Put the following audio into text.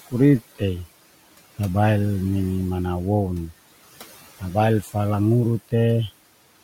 kurit tei tabail nini mana woun. Tabail falanguru te,